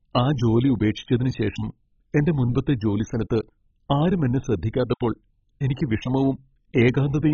ആ ജോലി ഉപേക്ഷിച്ചതിനുശേഷം എന്റെ മുൻപത്തെ ജോലിസ്ഥലത്ത് ആരും എന്നെ ശ്രദ്ധിക്കാത്തപ്പോൾ എനിക്ക് വിഷമവും ഏകാന്തതയും